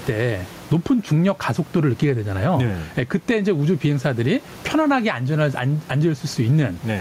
때 높은 중력 가속도를 느끼게 되잖아요. 네. 네, 그때 이제 우주 비행사들이 편안하게 안전을 안, 앉을수 있는 네.